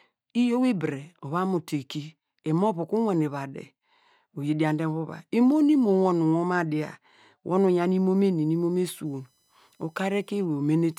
iyow ibire uva mu ta eki, imova ka uwane va de uyi diante mu ivom uvai, dor imo nu imo nu imowor nu wor ma dia, wor nu uyan imomonen eny nu imomini isuwon, ukar ekein uwey omenete